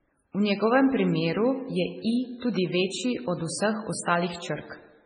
V njegovem primeru je I tudi večji od vseh ostalih črk.